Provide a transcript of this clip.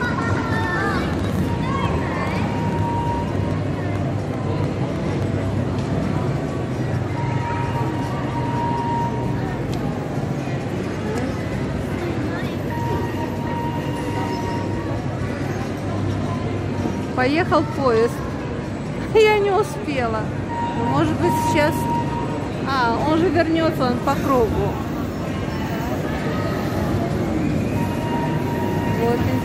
поехал поезд. Я не успела. Ну, может быть сейчас... А, он же вернется, он по кругу. Вот